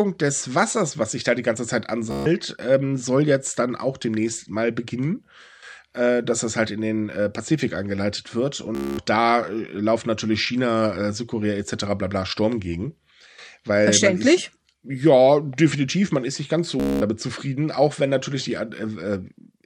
des Wassers, was sich da die ganze Zeit ansammelt, ähm, soll jetzt dann auch demnächst mal beginnen, äh, dass das halt in den äh, Pazifik angeleitet wird. Und da äh, laufen natürlich China, äh, Südkorea etc. bla bla Sturm gegen. Weil Verständlich. Ist, ja, definitiv. Man ist nicht ganz so damit zufrieden, auch wenn natürlich die äh,